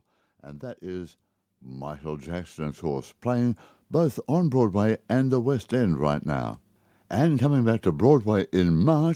and that is Michael Jackson, of course, playing both on Broadway and the West End right now. And coming back to Broadway in March,